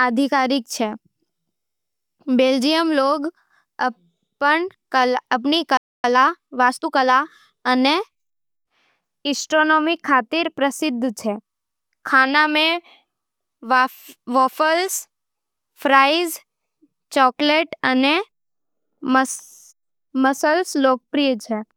जावे। बेल्जियन लोग अपन कला, वास्तुकला अने गैस्ट्रोनोमी खातर प्रसिद्ध होवे। खाना में वाफल्स, फ्राइज़, चॉकलेट अने मसल्स शंख लोकप्रिय होवे। कार्निवाल ऑफ बिन्श, ओममेगांग अने ब्रसेल्स फ्लावर कार्पेट खास त्यौहार होवे। पारंपरिक पहनावा में ऐतिहासिक परेड अने लोक नृत्य री वेशभूषा देखण ने मिले। बेल्जियम अपन मध्यकालीन शहर, यूरोपीय संघ रो मुख्यालय, कॉमिक्स टिनटिन अने बियर खातर दुनियाभर में प्रसिद्ध